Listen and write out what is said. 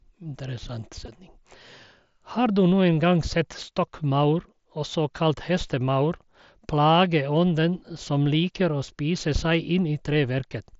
Har du noen gang sett stokkmaur, også kalt hestemaur, plageånden som liker å spise seg inn i treverket?